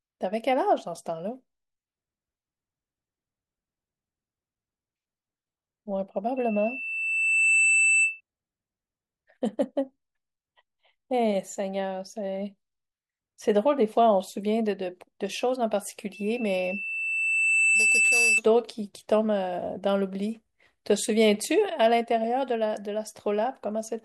t'avais quel âge dans ce temps-là? Ouais, probablement. Eh, Seigneur, c'est c'est drôle, des fois, on se souvient de, de, de choses en particulier, mais beaucoup de choses d'autres qui, qui tombent euh, dans l'oubli. Te souviens-tu à l'intérieur de la, de l'astrolabe, comment c'était?